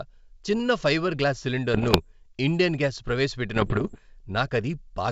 చిన్న fibre glass సిలిండరును Indane gas ప్రవేశపెట్టినప్పుడు నాకది